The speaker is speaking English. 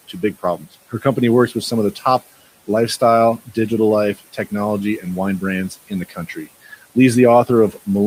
to big problems. Her company works with some of the top lifestyle, digital life, technology, and wine brands in the country. Lee is the author of